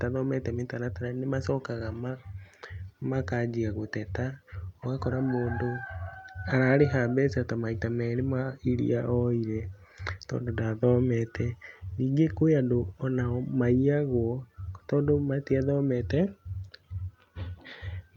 matathomete mĩtaratara nĩ macokaga makanjia gũtete. Ũgakora mũndũ ararĩha mbeca ta maita merĩ ma iria oire tondũ ndathomete. Ningĩ kwĩ andũ onao maiyagwo, tondũ matiathomete